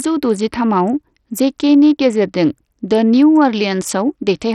द'जिथामआव जेकेएनि गेजेरजों द्वन्यू अ'रलियन्सआव